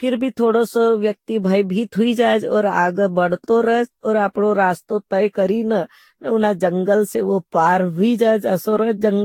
फिर भी पर थोड़ोस व्यक्ति भै भीत हुई जाज, और आग बढ़तो रह। और अपनो रास्तो तय करीन, न उना जंगल से वो पार हुई जाज जसवर, जंगल